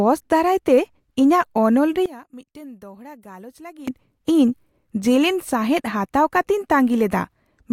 ᱵᱚᱥ ᱫᱟᱨᱟᱭᱛᱮ ᱤᱧᱟᱹᱜ ᱚᱱᱚᱞ ᱨᱮᱭᱟᱜ ᱢᱤᱫᱴᱟᱝ ᱫᱚᱲᱦᱟ ᱜᱟᱞᱚᱪ ᱞᱟᱹᱜᱤᱫ ᱤᱧ ᱡᱮᱞᱮᱧ ᱥᱟᱸᱦᱮᱫ ᱦᱟᱛᱟᱣ ᱠᱟᱛᱤᱧ ᱛᱟᱺᱜᱤ ᱞᱮᱫᱟ,